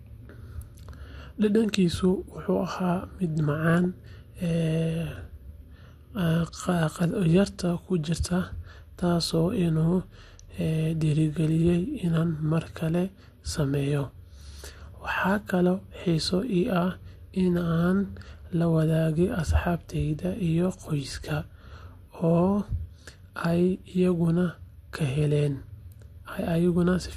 dhadhankiisu wuxuu ahaa mid macaan, qadhaadh yarna ku jiray, taasoo igu dhiirrigelisay inaan mar kale sameeyo. Waxaa kaloo xiiso ii ahaa in aan la wadaago asxaabtayda iyo qoyska, oo ay iyaguna ka helaan.